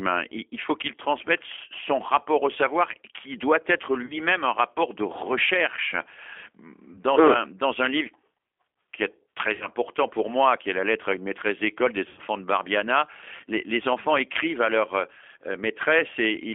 chemin. Il, faut qu'il transmette son rapport au savoir qui doit être lui-même un rapport de recherche dans, euh. un, dans un livre qui est très important pour moi, qui est la lettre à une maîtresse d'école des enfants de Barbiana. Les, enfants écrivent à leur euh, maîtresse et ils